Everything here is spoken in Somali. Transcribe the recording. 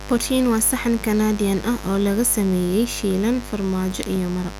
Poutine waa saxan Canadian ah oo lagu sameeyay shiilan, farmaajo iyo maraq.